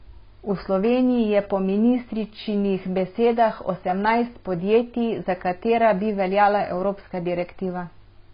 V Sloveniji je po ministričinih besedah osemnajst podjetij, za katera bi veljala evropska direktiva.